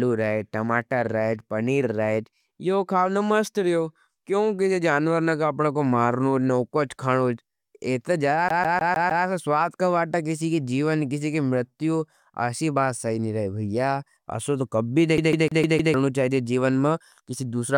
रहेथ, टमाटर रहेथ, पनीर रहेथ यो खावने मस्ट रहेथ। क्योंकि जानवर ना का अपना को मारनू, ना उपको अच्छानू इतने जड़ा स्वाद का वाटा किसी की जीवन, किसी की मिर्त्यू असी बात साही नहीं रहे भाई असो तो कब भी नहीं करनू चाहिए जीवन में किसी दूसरा